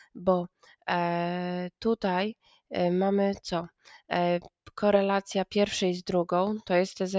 bo e, tutaj e, mamy co? E, korelacja pierwszej z drugą to jest te